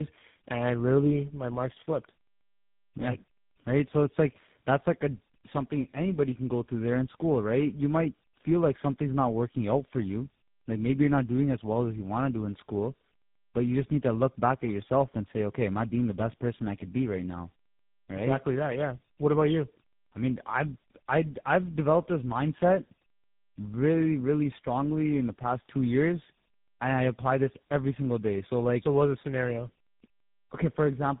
and literally my marks flipped. Right? Yeah. Right. So it's like that's like a something anybody can go through there in school, right? You might feel like something's not working out for you. Like maybe you're not doing as well as you want to do in school, but you just need to look back at yourself and say, okay, am I being the best person I could be right now? Right? Exactly that. Yeah. What about you? I mean, I've I I've developed this mindset really really strongly in the past 2 years and I apply this every single day. So like So what was a scenario? Okay, for example,